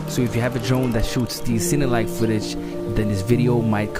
So if you have a drone that shoots the cine-like footage, then this video might